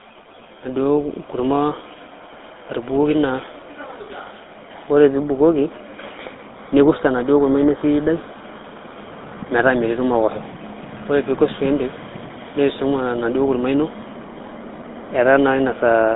naa ore piibukoki nikurs enaduo kurma ino esidai metaa metii ilmokosho ore piikurs piindip nipisingu enaduo kurma ino etaa naa inasaa